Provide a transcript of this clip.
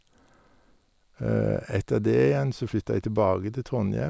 Etter det igjen så flytta jeg tilbake til Trondhjem.